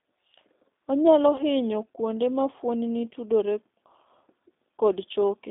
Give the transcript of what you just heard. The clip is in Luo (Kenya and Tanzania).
onyalo hinyo kuonde ma fuoni tudore kod choke